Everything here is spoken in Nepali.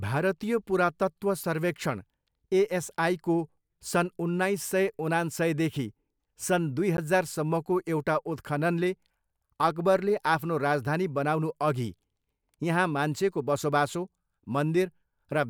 भारतीय पुरातत्त्व सर्वेक्षण, एएसआईको सन् उन्नाइस सय उनान्सयदेखि सन् दुई हजारसम्मको एउटा उत्खननले अकबरले आफ्नो राजधानी बनाउनुअघि यहाँ मान्छेको बसोबासो, मन्दिर र